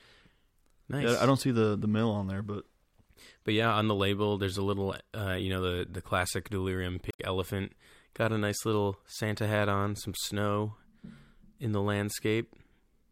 Nice. Yeah, I don't see the the mill on there, but but yeah, on the label there's a little uh, you know the the classic delirium pink elephant got a nice little Santa hat on, some snow in the landscape.